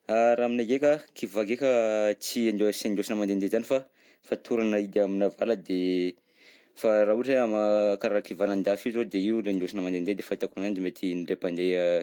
Raha aminay ndreka kivà ndreka tsy andaosindaosina mandehandeha zany fa fatorana ahidy aminà vala de, fa raha ohatra hoe ama- karaha kivà any an-dafy io zao de io no indaosina mandehandeha de ny fahitako ananjy mety indray mpandeha